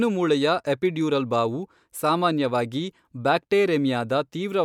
ಬೆನ್ನುಮೂಳೆಯ epidural ಬಾವು ಸಾಮಾನ್ಯವಾಗಿ ಬ್ಯಾಕ್ಟೇರೆಮಿಯಾದ ತೀವ್ರವಾದ